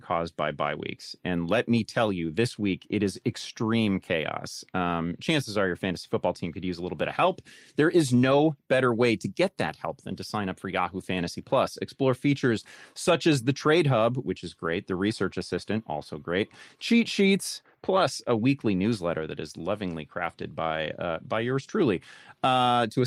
caused by bye weeks, and let me tell you, this week it is extreme chaos. Um, chances are your fantasy football team could use a little bit of help. There is no better way to get that help than to sign up for Yahoo Fantasy Plus. Explore features such as the Trade Hub, which is great, the Research Assistant, also great, cheat sheets plus a weekly newsletter that is lovingly crafted by uh, by yours truly uh, to